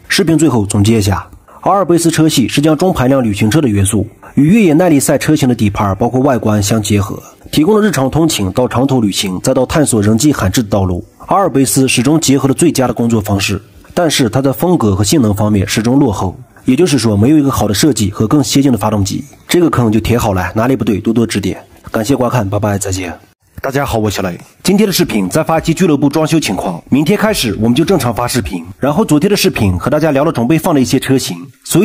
视频最后总结一下：阿尔卑斯车系是将中排量旅行车的元素与越野耐力赛车型的底盘，包括外观相结合，提供了日常通勤到长途旅行再到探索人迹罕至的道路。阿尔卑斯始终结合了最佳的工作方式，但是它在风格和性能方面始终落后。也就是说，没有一个好的设计和更先进的发动机，这个坑就填好了。哪里不对，多多指点。感谢观看，拜拜再见。大家好，我小雷。今天的视频再发一期俱乐部装修情况，明天开始我们就正常发视频。然后昨天的视频和大家聊了准备放的一些车型，所